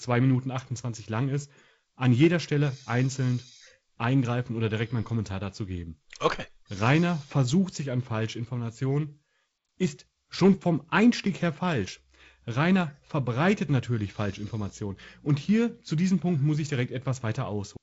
zwei Minuten 28 lang ist, an jeder Stelle einzeln eingreifen oder direkt meinen Kommentar dazu geben. Okay. Rainer versucht sich an Falschinformationen, ist schon vom Einstieg her falsch. Rainer verbreitet natürlich Falschinformationen. Und hier zu diesem Punkt muss ich direkt etwas weiter ausholen.